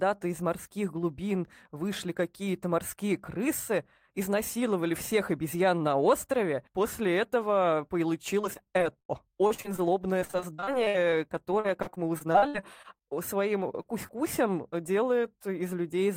когда-то из морских глубин вышли какие-то морские крысы, изнасиловали всех обезьян на острове. После этого получилось это. Очень злобное создание, которое, как мы узнали, своим кусь-кусем делает из людей